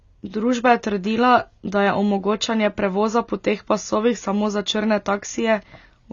Družba je trdila, da je omogočanje prevoza po teh pasovih samo za črne taksije